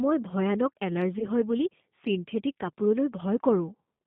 মই ভয়ানক এলাৰ্জি হয় বুলি ছিণ্ঠেটিক কাপোৰলৈ ভয় কৰোঁ।